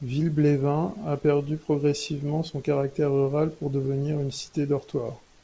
Villeblevin a perdu progressivement son caractère rural pour devenir une cité dortoir.